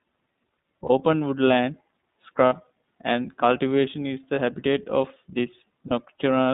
Open woodland, scrub, and cultivation is the habitat of this nocturnal